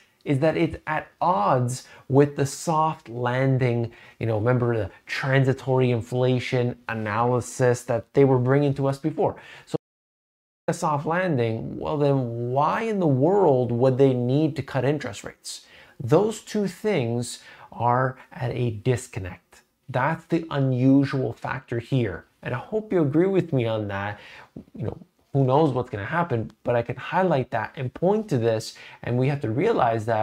is that it's at odds with the soft landing. You know, remember the transitory inflation analysis that they were bringing to us before. So a soft landing, well, then why in the world would they need to cut interest rates? Those two things are at a disconnect. That's the unusual factor here. And I hope you agree with me on that. You know, who knows what's going to happen, but I can highlight that and point to this. And we have to realize that